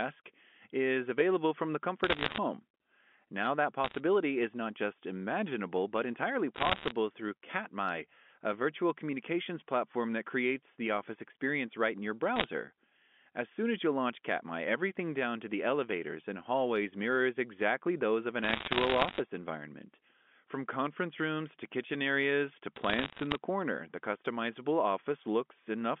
desk, is available from the comfort of your home. Now, that possibility is not just imaginable, but entirely possible through Katmai, a virtual communications platform that creates the office experience right in your browser. As soon as you launch Katmai, everything down to the elevators and hallways mirrors exactly those of an actual office environment. From conference rooms to kitchen areas to plants in the corner, the customizable office looks enough